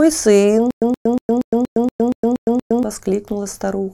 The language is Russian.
сын воскликнула старуха.